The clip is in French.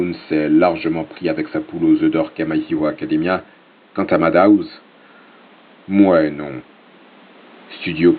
s'est largement pris avec sa poule aux œufs d'or My Hero Academia. Quant à Madhouse Mouais, non. Studio